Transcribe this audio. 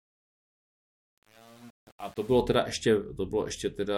dalších eh, variant, a to bylo teda ještě, to bylo ještě teda